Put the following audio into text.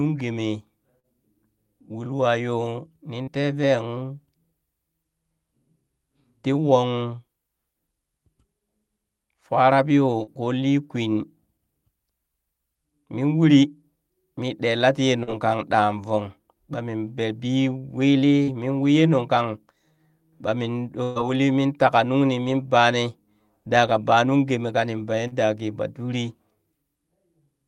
nung geme, wulwa yo nin tee veen tii woon faa rab yo ko lii kwin min uri min ɗee lati nuŋ kang ɗan vong, ɓa mi bee bii wili min wi ye ɓa min ɗo ka uli min taka nungni min baani daa ka ka ba nungheme kanin bee da ki baduri